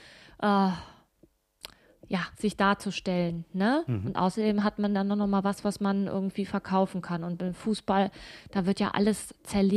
äh, ja, sich darzustellen. Ne? Mhm. Und außerdem hat man dann noch mal was, was man irgendwie verkaufen kann. Und beim Fußball, da wird ja alles zerlegt